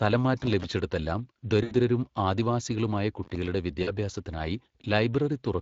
സ്ഥലംമാറ്റം ലഭിച്ചിടത്തെല്ലാം ദരിദ്രരും ആദിവാസികളുമായ കുട്ടികളുടെ വിദ്യാഭ്യാസത്തിനായി ലൈബ്രറി